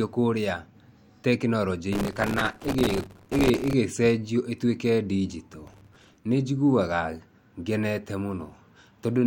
kũrĩa tekinoronjĩ-inĩ kana ĩgĩcenjio ĩtuĩke ndinjito. Nĩnjiguaga ngenete mũno tondũ